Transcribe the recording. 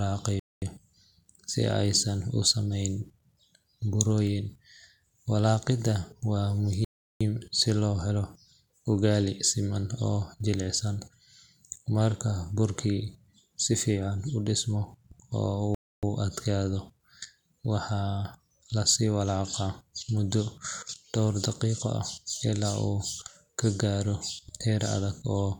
walaaqayo si aysan u samayn burooyin. Walaaqidda waa muhiim si loo helo ugali siman oo jilicsan. Marka burkii si fiican u dhismo oo uu adkaado, waxaa la sii walaaqaa muddo dhowr daqiiqo ah ilaa uu ka gaaro heer adag oo